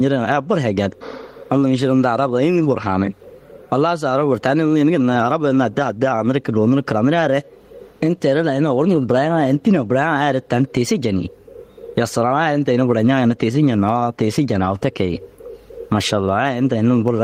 ñiri ŋa ai buru hee gali. Unnu mîšil inda arab duro înni buru haaniŋ? Halas arab ru tani unnu ini ginna ru arab ai unnu addi addi haanirig ruunirig kiranirigaare ini teere na ini owor nuruu ru burayiŋaa ini dîne- u burayiŋaa ai re tani tiisi jeŋi. Ya salaam ai inta ini buranciŋaa ginna oo tiisi jen au te kee yi. Mašallau ai inta ini buru